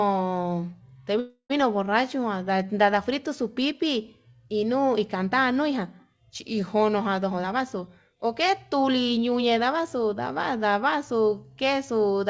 tevino borracho ján nada frito xupipi inuu ikanduijan chi ijonojan nduku ndavaxu oke tuli ñuñi ndavaxu, duu ndava ndavaxu ndukedu